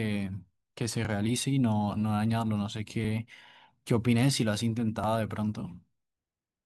se, que se realice y no, no dañarlo. No sé qué, qué opinas si lo has intentado de pronto.